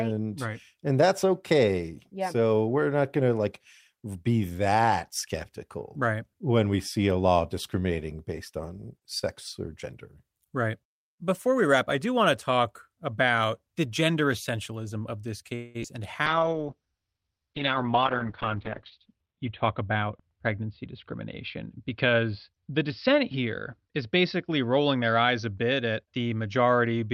And right. and that's okay. Yeah. So we're not gonna like be that skeptical right when we see a law discriminating based on sex or gender right before we wrap i do want to talk about the gender essentialism of this case and how in our modern context you talk about pregnancy discrimination because the dissent here is basically rolling their eyes a bit at the majority